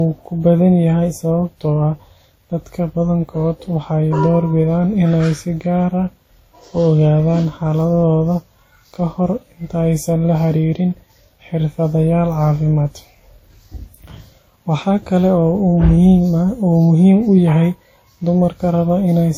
ku badan yahay sababtoo ah dadka badankood waxay doorbidaan in ay si gaar ah u ogaadaan xaaladdooda kahor inta aysan la xiriirin xirfadlayaal caafimaad. Waxa kale oo uu muhiim u yahay dumarka raba inay